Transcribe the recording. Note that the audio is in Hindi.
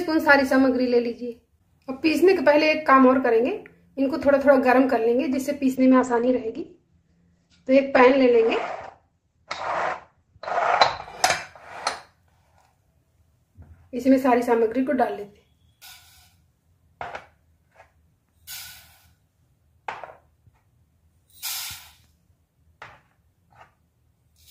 स्पून सारी सामग्री ले लीजिए अब पीसने के पहले एक काम और करेंगे इनको थोड़ा थोड़ा गर्म कर लेंगे जिससे पीसने में आसानी रहेगी तो एक पैन ले लेंगे इसमें सारी सामग्री को डाल लेते हैं